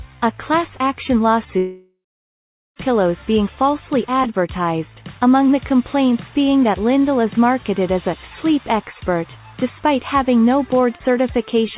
a class action lawsuit pillows being falsely advertised, among the complaints being that Lindell is marketed as a sleep expert, despite having no board certification